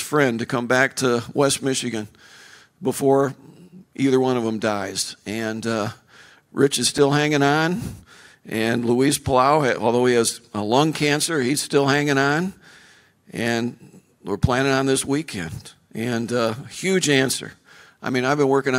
friend, to come back to West Michigan before either one of them dies. And uh, Rich is still hanging on. And Luis Palau, although he has a lung cancer, he's still hanging on. And we're planning on this weekend and uh, huge answer. I mean, I've been working